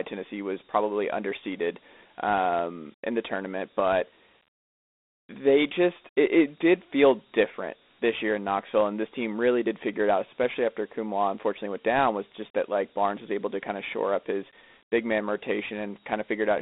Tennessee was probably underseeded um, in the tournament, but they just it, it, did feel different this year in Knoxville, and this team really did figure it out, especially after Nkamhoua unfortunately went down. Was just that like Barnes was able to kind of shore up his big man rotation and kind of figured out